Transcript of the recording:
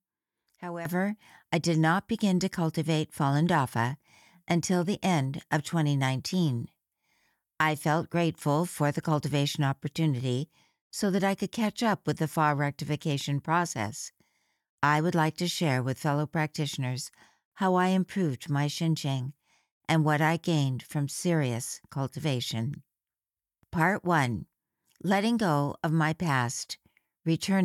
However, I did not begin to cultivate Falun Dafa until the end of 2019. I felt grateful for the cultivation opportunity so that I could catch up with the Fa rectification process, I would like to share with fellow practitioners how I improved my xinxing and what I gained from serious cultivation. Part 1 Letting Go of My Past, Returning